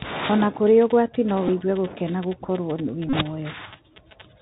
Ona kũrĩ ũgwati no wĩgue gũkena gũkorwo wĩ muoyo.